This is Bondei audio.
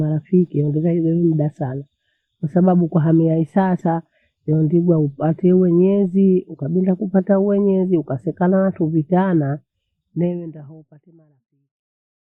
marafiki yawengeza ile mda sana. Kwasababu kwahamia hesasa, ewondingwa upate mwenyezi, ukabinda kupata mwenyezi ukaseka natu vitana newenda hoo upate marafiki.